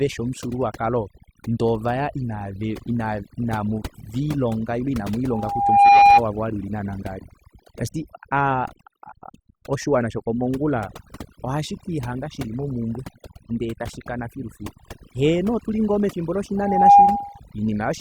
veshi omufyuululwakalo ndee ovaya inave ina muviilonga ile inamu ile inamwiilonga kutya omufyuululwakalo wavo owali ulinaana ngahelipi tashiti aa oshiwana shokomongula ohashikiihanga shili momumbwe ndee tashikana filufilu heeno otuli ngoo mefimbo loshinanena shili oinima